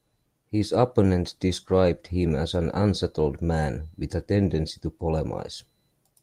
His opponents described him as an unsettled man with a tendency to polemise.